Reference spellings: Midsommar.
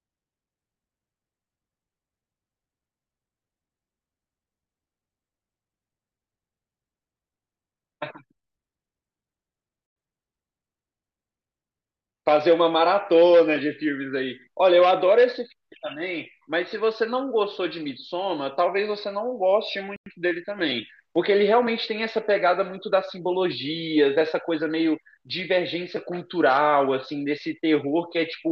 fazer uma maratona de filmes aí. Olha, eu adoro esse filme também, mas se você não gostou de Midsommar, talvez você não goste muito dele também. Porque ele realmente tem essa pegada muito das simbologias, dessa coisa meio divergência cultural, assim, desse terror que é, tipo,